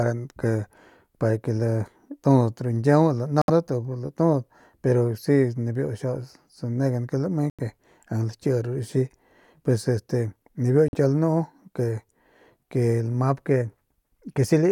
para ke para ke latudat ru ñkiau lanaundat u latudat pero si nibiu xiau sanegan ke lame si ke ing lakii ru raxi pues este nibiu kiau lanu ke lamap ke si